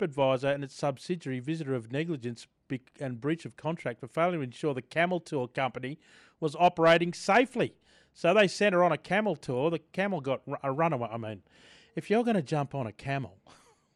TripAdvisor and its subsidiary Viator of Negligence and breach of contract for failing to ensure the camel tour company was operating safely. So they sent her on a camel tour. The camel got a runaway. I mean, if you're going to jump on a camel,